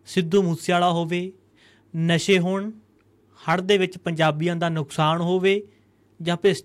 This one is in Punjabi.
ਸਿੱਧੂ ਮੂਸੇਵਾਲਾ ਹੋਵੇ ਨਸ਼ੇ ਹੋਣ ਹੜ ਦੇ ਵਿੱਚ ਪੰਜਾਬੀਆਂ ਦਾ ਨੁਕਸਾਨ ਹੋਵੇ ਜਾਂ